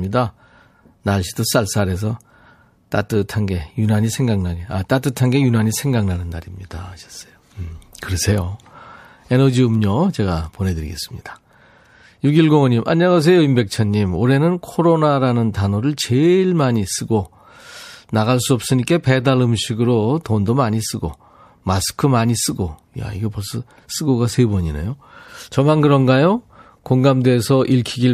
같습니다. 날씨도 쌀쌀해서 따뜻한 게 유난히 생각나게, 아, 따뜻한 게 유난히 생각나는 날입니다. 하셨어요. 음, 그러세요. 에너지 음료 제가 보내드리겠습니다. 6105님, 안녕하세요. 임백천님. 올해는 코로나라는 단어를 제일 많이 쓰고, 나갈 수 없으니까 배달 음식으로 돈도 많이 쓰고, 마스크 많이 쓰고, 야, 이거 벌써 쓰고가 세 번이네요. 저만 그런가요? 공감돼서 읽히길